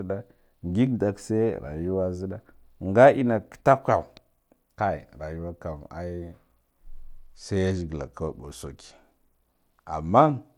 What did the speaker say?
ziɗa ngig dakse rayuwa ziɗa nga ina kitakkma kai rayuwa ai sai yazgila kawai ɓo saki amma